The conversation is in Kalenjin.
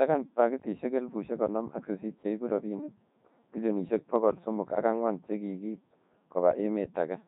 pakitisiek elfusiek konom ak sisit che ibu robinik bilionisiek bokol somok ak ang'wan che kikiib koba emet age